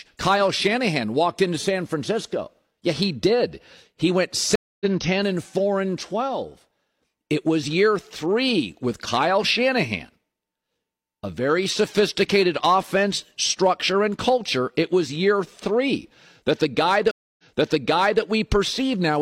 Kyle Shanahan walked into San Francisco? Yeah, he did. He went 6 and 10 and 4 and 12. It was year 3 with Kyle Shanahan. A very sophisticated offense, structure, and culture. It was year 3 that the guy that we perceive now